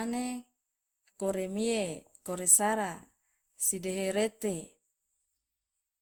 mane koremie koresara sideherete.